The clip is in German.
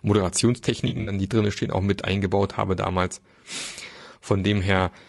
Moderationstechniken dann, die drin stehen, auch mit eingebaut habe damals. Von dem her,